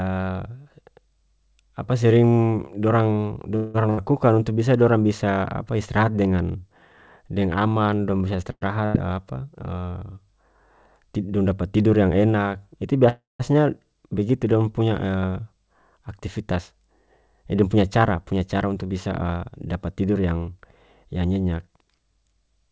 apa sering dorang-dorang lakukan untuk bisa dorang bisa apa istrahat dengan deng aman dong bisa istrahat apa dong dapa tidor yang enak itu biasanya begitu dong punya aktifitas dong punya cara-punya cara untuk bisa dapat tidur yang-yang nyenyak.